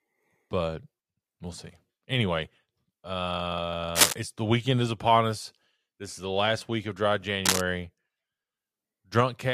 But we'll see. Anyway, uh it's the weekend is upon us. This is the last week of dry January. Drunk